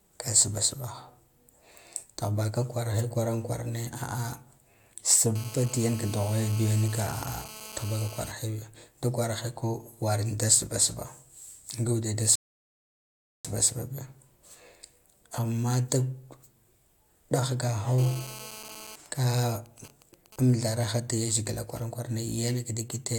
ka sba sbaha tan baka kwaran kwarane ah ah sba diyan ka dughwe biga nila a tih baka kwarhe biya da kwaraheko war da sba sba nga ude da sba sba bi ammada ɗahgaho ka amɗharaba yazgila kwaran kwarane yanka digite